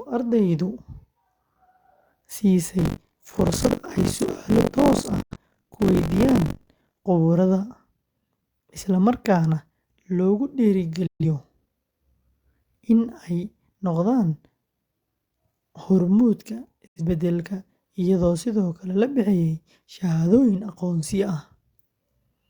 ardeydu siisey fursad aay sualo toos ah kuweydiyaan qabuurada, isla markaana loogu diiri galiyo in aay noqdaan hor muudka badalka ayado sido kale labixiye shahadoyin aqoonsi ah.